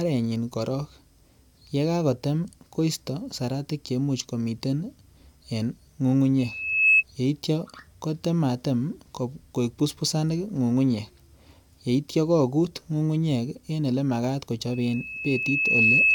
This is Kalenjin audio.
mbarenyin korong yekakotem koisto seratik cheimuch komiten en ng'ung'unyek, yeitia kotematem koik busbusanik ng'ung'unyek yeitia kokut ng'ung'unyek en elemakat kochoben betit